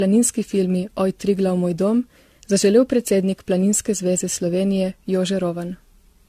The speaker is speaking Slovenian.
planinski himni Oj, Triglav, moj dom, zaželel predsednik Planinske zveze Slovenije Jože Rovan.